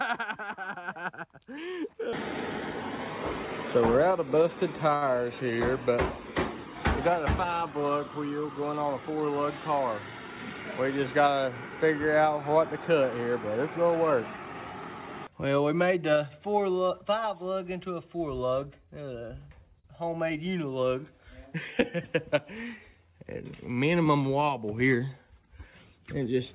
so we're out of busted tires here, but we got a five lug wheel going on a four lug car. We just gotta figure out what to cut here, but it's gonna work. Well, we made the four lug, five lug into a four lug, uh, homemade unilug. Yeah. minimum wobble here. It just